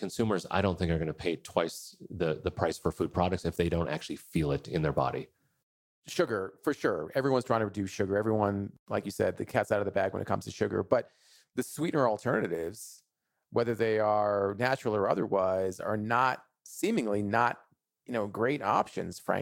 consumers, I don't think, are going to pay twice the, the price for food products if they don't actually feel it in their body. Sugar, for sure. Everyone's trying to reduce sugar. Everyone, like you said, the cat's out of the bag when it comes to sugar. But the sweetener alternatives, whether they are natural or otherwise, are not seemingly not you know great options,